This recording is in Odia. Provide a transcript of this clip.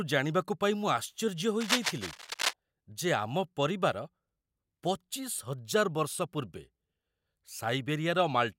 ଜାଣିବାକୁ ପାଇ ମୁଁ ଆଶ୍ଚର୍ଯ୍ୟ ହୋଇଯାଇଥିଲି ଯେ ଆମ ପରିବାର ୨୫,୦୦୦ ବର୍ଷ ପୂର୍ବେ ସାଇବେରିଆର ମାଲ୍‌ଟା